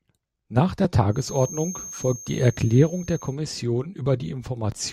Nach der Tagesordnung folgt die Erklärung der Kommission über die